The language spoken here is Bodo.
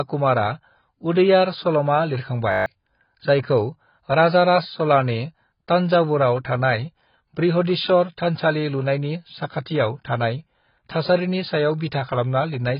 बालाकुमारनआ उदैयार सल'मा लिरखांबाय, जायखौ राजाराज च'लानि तान्जावुराव थानाय बृहदीश्वर थानसालि लुनायनि साखाथियाव थानाय थासारिनि सायाव बिथा खालामना लिरनाय